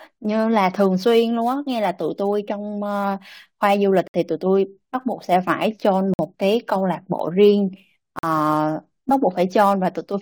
như là thường xuyên luôn á, nghe là tụi tôi trong ờ, khoa du lịch thì tụi tôi bắt buộc sẽ phải join một cái câu lạc bộ riêng, ờ, bắt buộc phải join và tụi tôi